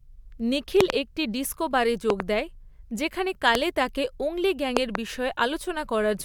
নিখিল একটি ডিস্কো বারে যোগ দেয়, যেখানে কালে তাকে উঙ্গলি গ্যাংয়ের বিষয়ে আলোচনা করার